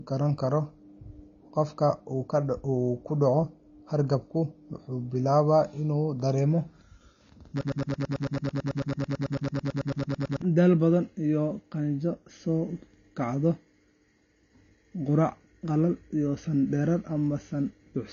garan karo. Qofka uu ku dhaco hargabku wuxuu bilaabaa inuu dareemo madax daal badan, iyo qandho soo kacda. Qufac qalalan, san-dareer ama san-buuxsanaan,